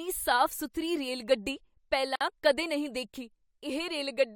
ਸਾਫ਼ ਸੁਥਰੀ ਰੇਲਗੱਡੀ ਪਹਿਲਾਂ ਕਦੇ ਨਹੀਂ ਦੇਖੀ! ਇਹ ਰੇਲਗੱਡੀ